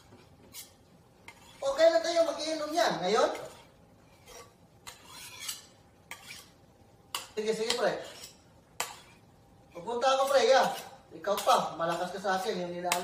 O kailan tayo magiinom yan? Ngayon? sige, sige pre. Pupunta ako pre, ya. Ah. Ikaw pa, malakas ka sa akin, yung inaanak